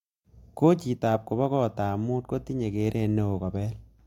Kochitop kobo kotab mut kotinyei keret neo kobel